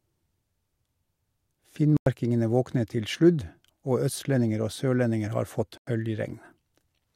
Finnmarkingene våknet til sludd, og østlendinger og sørlendinger har fått høljregn.